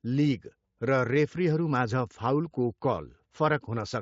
league र रेफ्रीहरूमाझ फाउलको कल फरक हुन